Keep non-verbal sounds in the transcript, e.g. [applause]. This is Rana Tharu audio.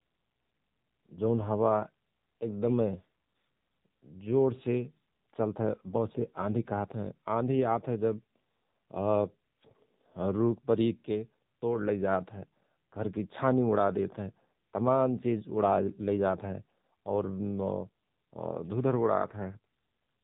। जौन हवा एकदमय जोणसे चल्तहय बोसे आँधि कहत हयं आँधि आतहय जव [hesitation] रुखबरिखके तोण लैजात हय । घरकि छानी उणायदेत हय तमान चिझ उणाय लैजात हय और [hesitation] धुधर उणात हय ।